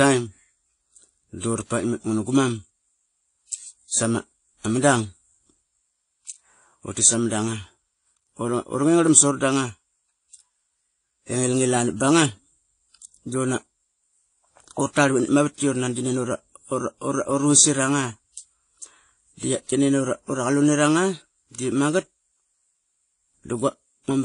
tain dura paitneat ngun gumau sa ama dang. Utit Sama daug. ura ngingarim sora dang, i ngilngila napduna utarlvit nap ma vatki. Uranan qinin ura visitanga dia qinin ura qalumrung dep mangat dunga